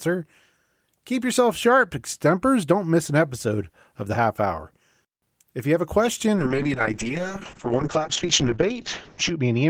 Spencer. Keep yourself sharp, extempers. Don't miss an episode of the half hour. If you have a question or maybe an idea for One Clap Speech and Debate, shoot me an